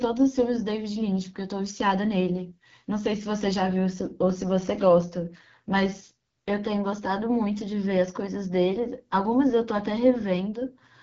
todos os filmes do David Lynch, porque eu tô viciada nele. Não sei se você já viu se- ou se você gosta, mas eu tenho gostado muito de ver as coisas dele. Algumas eu tô até revendo.